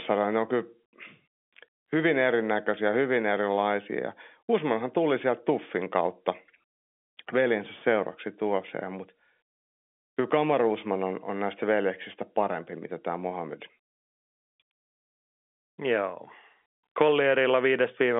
sadalla. Ne on kyllä hyvin erinäköisiä, hyvin erilaisia. Usmanhan tuli sieltä Tuffin kautta veljensä seuraksi tuokseen, mutta kyllä Kamar Usman on, on näistä veljeksistä parempi, mitä tämä Mohamed. Joo. Kollierilla viidestä viime